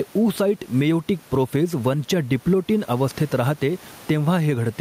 Oocyte meiotic prophase वनच्या diplotene अवस्थेत राहते तेव्हा हे घडते.